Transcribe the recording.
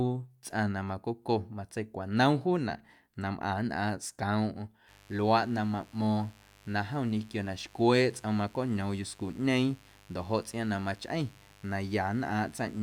tsꞌaⁿ na macoco matseicwanoom juunaꞌ namꞌaⁿ nnꞌaaⁿꞌ scoomꞌm luaaꞌ na maꞌmo̱o̱ⁿ na jom ñequio na xcweeꞌ tsꞌoom macoꞌñoom yuscuꞌñeeⁿ ndoꞌ joꞌ tsꞌiaaⁿꞌ na machꞌeⁿ naya nnꞌaⁿꞌ tsaⁿꞌñeeⁿ